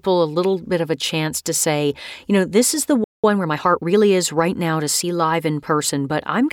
a little bit of a chance to say, you know, this is the one where my heart really is right now to see live in person, but I'm